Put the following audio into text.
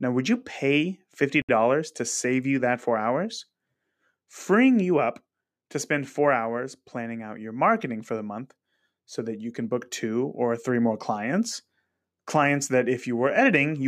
Now, would you pay $50 to save you that four hours? Freeing you up to spend four hours planning out your marketing for the month so that you can book two or three more clients, clients that if you were editing, you